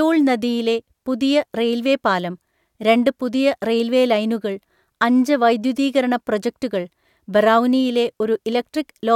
നദിയിലെ പുതിയ റെയില്‍വെ പാലം, രണ്ട് പുതിയ റെയില്‍വെലൈനുകള്‍, അഞ്ച് വൈദ്യുതീകരണ പ്രോജക്ടുകള്‍, ബറൗനിയിലെ ഒരു ഇലക്ട്രിക്